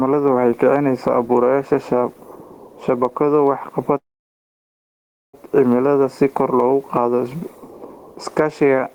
cimiladu waxay kicinaysaa abuurista shabakado waxqabad cimileed si kor loogu qaado iskaashiga ka